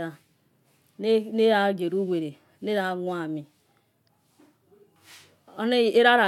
ne nerage nuwere ne rawami oni erara